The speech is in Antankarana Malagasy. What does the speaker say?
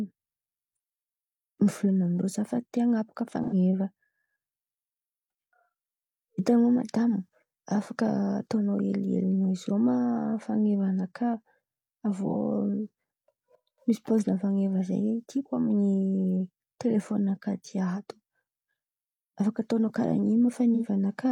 Mivolan̈a amindrô zah mivolana amindrô zah fa te anapaka fan̈eva: hitan̈ao madama afaka ataon̈ao helihely noho zao ma fan̈eva nakà? Avô misy pôzinà fan̈eva izen̈y tiko, amin̈'ny telefôny nakà ty ato. Afaka ataonao karà in̈y fan̈eva nakà?